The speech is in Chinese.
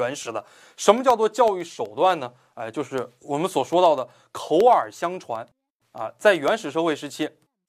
原始的。什么叫做教育手段呢？哎，就是我们所说到的口耳相传，啊，在原始社会时期。